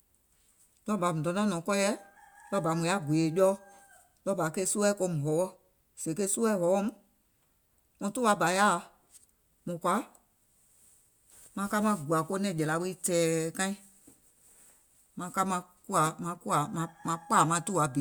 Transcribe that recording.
Ɗɔɔ bȧ mùŋ donȧŋ nɔ̀ŋ kɔɔyɛ mùŋ yaȧ gùùyè jɔɔ ɗɔɔ bȧ ke suuɛ̀ kium hɔwɔ. Sèè ke suuɛ̀ hɔwɔ̀ùm, wɔŋ tùwa bȧ yaào, mùŋ kɔ̀à maŋ ka maŋ gùȧ ko nɛ̀ŋjèla wii tɛ̀ɛ̀ kaiŋ maŋ ka maŋ kpȧȧ maŋ tùwa bi,